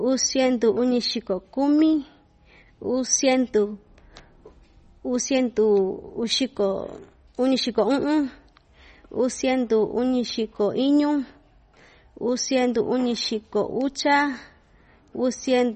uu siendu uñixiko kumi, uu siendu uu siendu uxiko uñixiko u'un, uu siendu uñixiko iñu, uu siendu uñixiko ucha, uu siendu